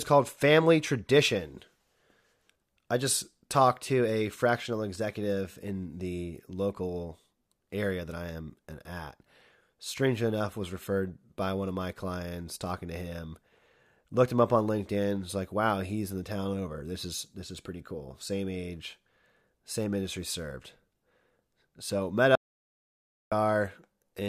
called Family Tradition. I just talked to a fractional executive in the local area that I am at. Strangely enough, was referred by one of my clients. Talking to him, looked him up on LinkedIn. It's like, wow, he's in the town over. This is this is pretty cool. Same age, same industry served. So met cigar, and